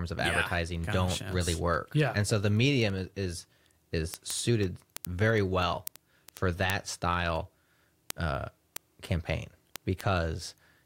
of advertising yeah, don't really work. Yeah. And so the medium is, is, is suited very well for that style uh, campaign because